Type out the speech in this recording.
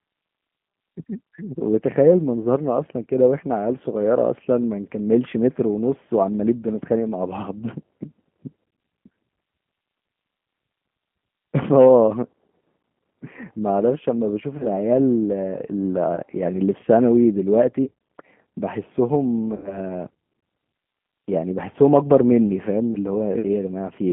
وتخيل منظرنا اصلا كده واحنا عيال صغيره اصلا ما نكملش متر ونص وعمالين بنتخانق مع بعض اه ما اعرفش اما بشوف العيال آه، ال- يعني اللي في ثانوي دلوقتي بحسهم آه، يعني بحسهم اكبر مني فاهم اللي هو ايه يا جماعه في